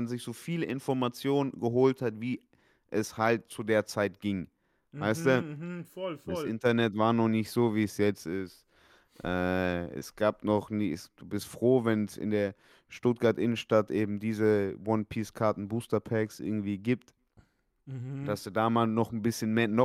sich so viele Informationen geholt hat, wie es halt zu der Zeit ging. Mhm, weißt du? Mhm, voll, mhm, voll. Das Internet war noch nicht so, wie es jetzt ist. Äh, es gab noch nie, es, du bist froh, wenn es in der Stuttgart-Innenstadt eben diese One Piece-Karten Booster Packs irgendwie gibt. Mhm. Dass du da mal noch ein bisschen mehr, noch